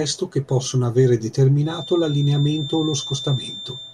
che possono avere determinato l'allineamento o lo scostamento